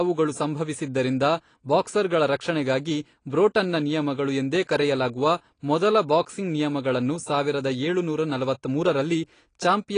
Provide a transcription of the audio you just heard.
ಸಾವುಗಳು ಸಂಭವಿಸಿದ್ದರಿಂದ, ಬಾಕ್ಸರ್ಗಳ ರಕ್ಷಣೆಗಾಗಿ ಬ್ರೋಟನ್ನ ನಿಯಮಗಳು ಎಂದೇ ಕರೆಯಲಾಗುವ ಮೊದಲ ಬಾಕ್ಸಿಂಗ್ ನಿಯಮಗಳನ್ನು ಸಾವಿರದ ಏಳುನೂರ ನಲವತ್ಮೂರರಲ್ಲಿ, ಚಾಂಪಿಯನ್